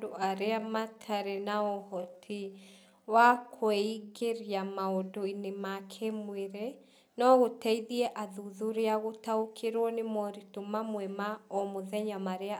arĩa matarĩ na ũhoti wa kwĩingĩria maũndũ-inĩ ma kĩĩmwĩrĩ no gũteithie athuthuria gũtaũkĩrũo nĩ moritũ mamwe ma o mũthenya marĩa